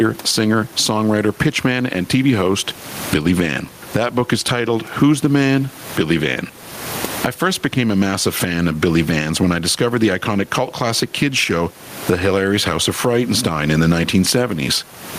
singer, songwriter, pitchman, and TV host, Billy Van. That book is titled Who's the Man? Billy Van. I first became a massive fan of Billy Van's when I discovered the iconic cult classic kids show, The Hilarious House of Frightenstein, in the 1970s.